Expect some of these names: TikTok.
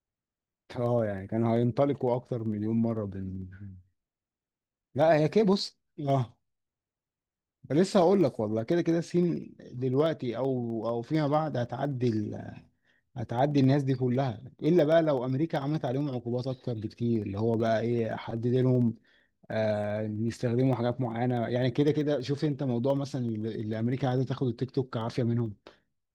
اه يعني كانوا هينطلقوا اكتر مليون مره بال... لا هي كده بص اه لسه هقول لك والله كده كده الصين دلوقتي او او فيما بعد هتعدي ال... هتعدي الناس دي كلها الا بقى لو امريكا عملت عليهم عقوبات اكتر بكتير اللي هو بقى ايه حدد لهم آه بيستخدموا حاجات معينه يعني كده كده شوف انت موضوع مثلا اللي اللي امريكا عايزه تاخد التيك توك كعافيه منهم